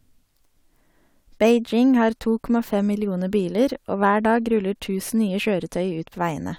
Beijing har 2,5 millioner biler, og hver dag ruller 1000 nye kjøretøy ut på veiene.